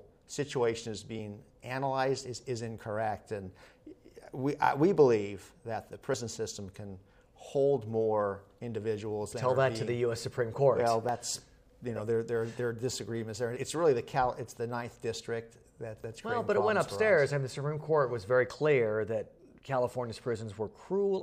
situation is being analyzed is, is incorrect. And we, I, we believe that the prison system can hold more individuals. Tell that being, to the U.S. Supreme Court. Well, that's you know there there there are disagreements there. It's really the Cal. It's the Ninth District that that's well, but it went upstairs, and the Supreme Court was very clear that California's prisons were cruel